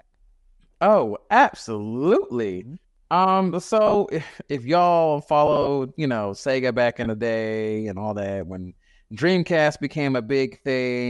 Oh, absolutely. Mm-hmm. Um, so if, y'all followed, you know, Sega back in the day and all that, when Dreamcast became a big thing,